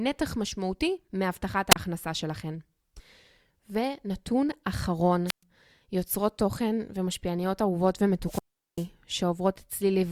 נתח משמעותי מהבטחת ההכנסה שלכן. ונתון אחרון יוצרות תוכן ומשפיעניות אהובות ומתוקות שעוברות אצלי